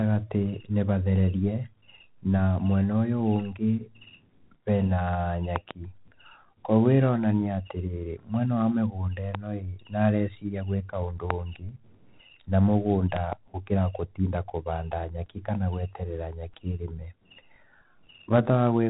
gatagatĩ nĩ bathererie, na mwena ũyũ ũngĩ hena nyaki. Koguo ĩronania atĩrĩrĩ mwene mĩgũnda ĩno ĩ, areciria gwĩka ũndũ ũngĩ na mũgũnda gũkĩra gũtinda kũhanda nyaki kana gweterera nyaki ĩrĩme. Bata wa gũĩka